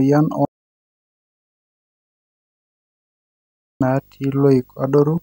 emoyian natii loik adoru